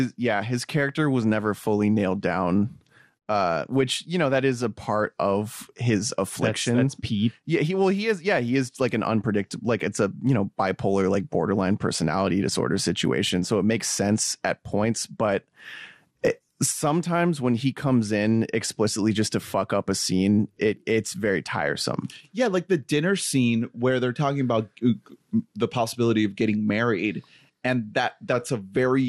yeah, his character was never fully nailed down uh, which you know that is a part of his affliction. That's, that's, Pete. Yeah, he well he is yeah he is like an unpredictable like it's a you know bipolar like borderline personality disorder situation. So it makes sense at points, but it, eh, sometimes when he comes in explicitly just to fuck up a scene, it it's very tiresome. Yeah, like the dinner scene where they're talking about uh, the possibility of getting married, and that that's a very